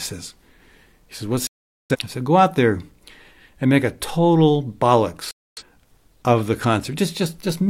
says. He says, What's I said, Go out there and make a total bollocks of the concert. Just just just